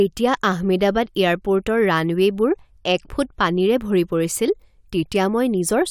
যেতিয়া আহমেদাবাদ এয়াৰপৰ্টৰ ৰানৱে'বোৰ এক ফুট পানীৰে ভৰি পৰিছিল তেতিয়া মই নিজৰ